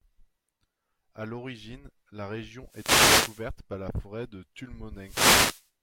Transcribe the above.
À l'origine, la région était recouverte par la forêt de Tulmonenc.